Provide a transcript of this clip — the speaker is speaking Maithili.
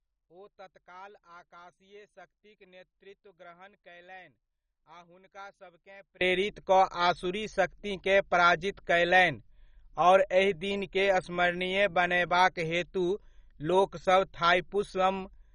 ओ तत्काल आकाशीय शक्तिक नेतृत्व ग्रहण कयलनि आ हुनकासभकेँ प्रेरित कऽ आसुरी शक्तिकेँ पराजित कयलनि आओर एहिदिनकेँ स्मरणीय बनयबाक हेतु लोकसभ थाइपुसम